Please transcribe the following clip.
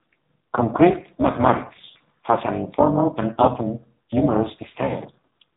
"Concrete Mathematics" has an informal and often humorous style.